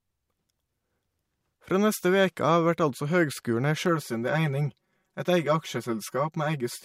Frå neste veke av vert altså høgskulen ei sjølvstendig eining, eit eige aksjeselskap med eige